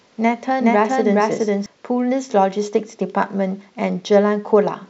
Nathan Residences Police Logistics Department and Jalan Kuala